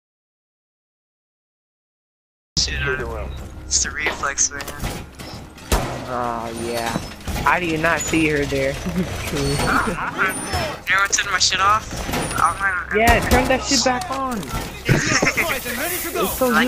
a It's the reflex, man. Oh, yeah. How do you not see her there? uh, you know my shit off? I'm gonna, yeah, I'm turn that shit back on. it's so like